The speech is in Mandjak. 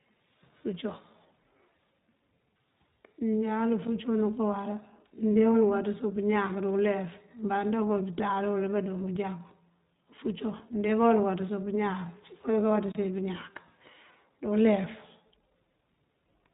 ufúncoŋ. Mëënjáal ufúncoŋ oko awáara mëëndeewul uwáantësu pëëñaak dí ulef. Mëëmbándank opital unk dí bado búnjáaku. Ufúncoŋ mëëndeeba uwul awáantësu pëëñaak. Ací kowí kawáanţësi pëëñaak dí ulef.